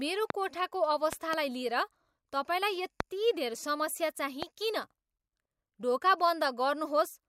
मेरो कोठाको अवस्थालाई लिएर तपाईँलाई यति धेर समस्या चाहिँ किन? ढोका बन्द गर्नुहोस्